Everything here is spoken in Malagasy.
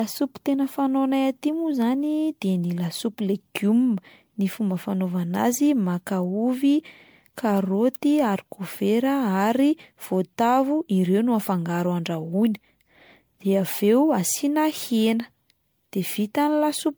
lasopy tena fanaonay aty moa izany de ny lasopy legioma, ny fomba fabaovana azy: maka ovy, karaoty, haricot vert a ary voatavo, ireo no afangaro andrahoina, de avy eo asiana hena de vita ny lasopy